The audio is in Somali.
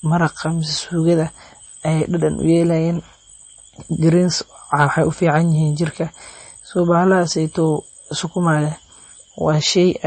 maraqa mise suqada ayay dadan uyelayan, greens waxay uficanyixin jirka, so baxalahaseytow sukuma wa shey